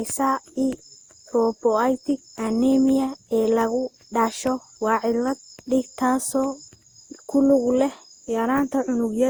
dyserythropoietic anemia ee lagu dhasho waa cillad dhiig taasoo ku lug leh yaraanta unugyada